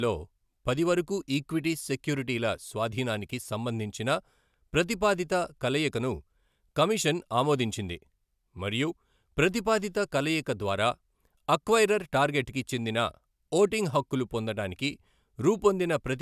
పది వరకు ఈక్విటీ సెక్యూరిటీల స్వాధీనానికి సంబంధించిన ప్రతిపాదిత కలయికను కమిషన్ ఆమోదించింది మరియు ప్రతిపాదిత కలయిక ద్వారా అక్వైరర్ టార్గెట్ కి చెందిన ఓటింగ్ హక్కులు పొందడానికి రూపొందిన